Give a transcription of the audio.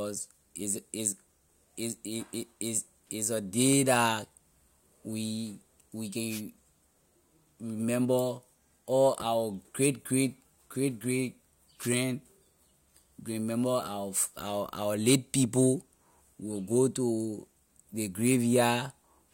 is a day la we we can remember all our great great great great grand we can remember our our late people we will go to ley graveyard